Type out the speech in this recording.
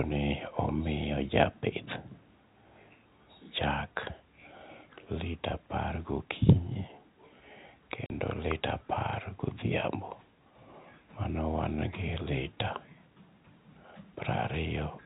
omiyo japith chak lita apar gokinyi kendolita apar godhiambo koro wan gi lita piero ariyo.